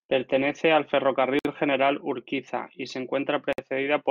Pertenece al Ferrocarril General Urquiza y se encuentra precedida por